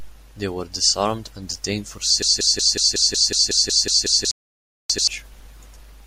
They were disarmed and detained for six March.